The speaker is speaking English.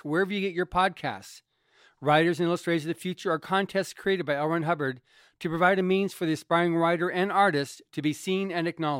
wherever you get your podcasts Writers and Illustrators of the Future are contests created by L. Ron Hubbard to provide a means for the aspiring writer and artist to be seen and acknowledged.